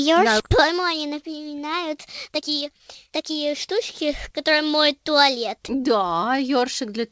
ёршики. По-моему, они напоминают такие такие штучки, которые моют туалет. Да, ёршик для